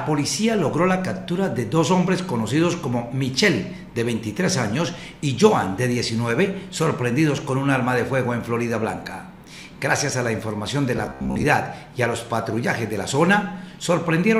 policía logró la captura de dos hombres conocidos como Michel, de 23 años, y Joan, de 19, sorprendidos con un arma de fuego en Florida Blanca. Gracias a la información de la comunidad y a los patrullajes de la zona, sorprendieron